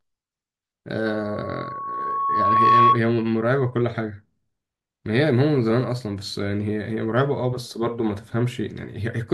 آه يعني هي هي مرعبة كل حاجة ما هي ما هو من زمان أصلا بس يعني هي هي مرعبة اه بس برضه ما تفهمش يعني هي هي